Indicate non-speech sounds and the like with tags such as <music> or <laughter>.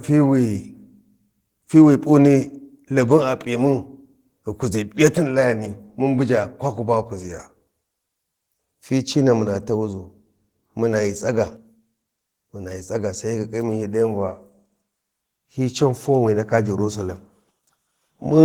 fi we fiwi puni Labun a pimu ghu kuʒi piyatina ɗi Layani mun buja kwaki ba ghi kuʒi ya fi ci na muna tawu ʒu muna ghi tsaga muna ghi tsaga, sai hyi ƙiƙƙiyi mun hyi ɗayan va hyi can form wi ndaka Jarusalam, <noise> mun